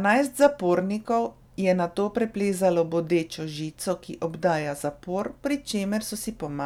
Dvanajst zapornikov je nato preplezalo bodečo žico, ki obdaja zapor, pri čemer so si